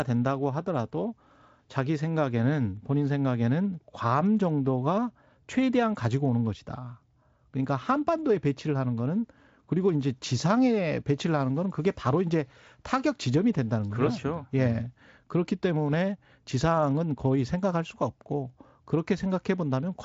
된다고 하더라도 자기 생각에는 본인 생각에는 괌 정도가 최대한 가지고 오는 것이다. 그러니까 한반도에 배치를 하는 거는 그리고 이제 지상에 배치를 하는 거는 그게 바로 이제 타격 지점이 된다는 거죠. 그렇죠. 예. 네. 그렇기 때문에 지상은 거의 생각할 수가 없고 그렇게 생각해 본다면